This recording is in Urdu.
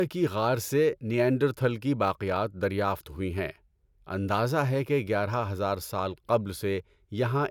کی غار سے نینڈرتھل کی باقیات دریافت ہوئی ہیں۔ اندازہ ہے کہ گیارہ ہزار سال قبل سے یہاں